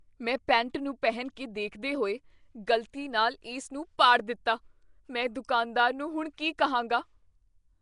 ਮੈਂ ਪੈਂਟ ਨੂੰ ਪਹਿਨ ਕੇ ਦੇਖਦੇ ਹੋਏ ਗ਼ਲਤੀ ਨਾਲ ਇਸ ਨੂੰ ਪਾੜ ਦਿੱਤਾ। ਮੈਂ ਦੁਕਾਨਦਾਰ ਨੂੰ ਹੁਣ ਕੀ ਕਹਾਂਗਾ ?